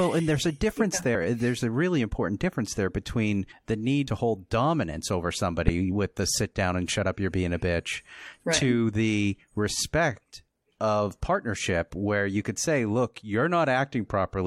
Well, and there's a difference yeah. there. There's a really important difference there between the need to hold dominance over somebody with the sit down and shut up, you're being a bitch, right. to the respect of partnership where you could say, look, you're not acting properly,